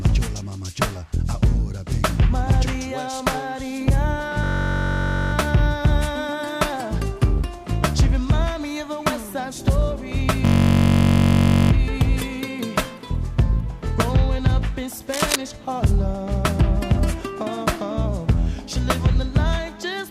chola, mama chola. Ahora vengo, mama Maria, Maria. She remind me of a West Side Story. Growing up in Spanish Harlem.